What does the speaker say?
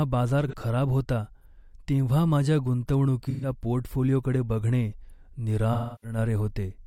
बाजार खराब होता तेव्हा माझ्या गुंतवणुकीच्या पोर्टफोलिओकडे बघणे निराश करणारे होते.